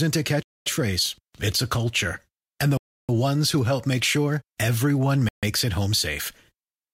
a catchphrase, it's a culture. And the ones who help make sure everyone makes it home safe.